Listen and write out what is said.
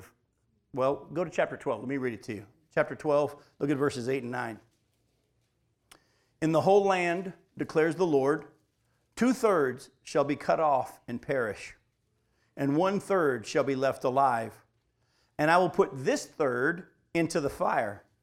of, well, go to chapter 12. Let me read it to you. Chapter 12, look at verses 8 and 9. In the whole land, declares the Lord, two thirds shall be cut off and perish, and one third shall be left alive and I will put this third into the fire